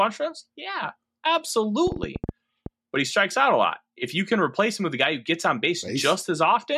bunch of runs? Yeah, absolutely. But he strikes out a lot. If you can replace him with a guy who gets on base, base. just as often,